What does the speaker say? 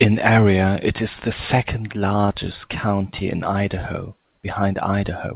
In area it is the second-largest county in Idaho, behind Idaho